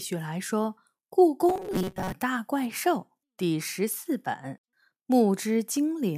续来说《故宫里的大怪兽》第十四本《木之精